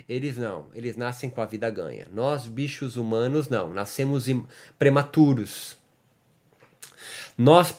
eles não, eles nascem com a vida ganha. Nós, bichos humanos, não, nascemos prematuros. Nós